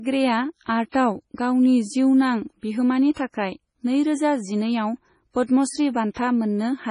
हेगड़ेआ आर्टआव गावनि जिउनां बिहोमानि थाखाय नैरोजा जिनैआव पद्मश्री बान्था मोननो